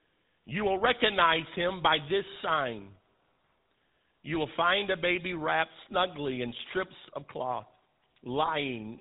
You will recognize him by this sign. You will find a baby wrapped snugly in strips of cloth, lying